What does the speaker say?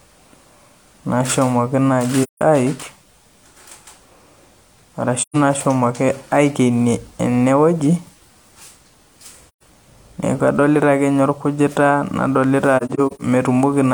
naashomoki naji aik arashu nashomoki aikenie enewueji. Neaku adolita akeninye olkujitaa nadolita ajo metumoki naa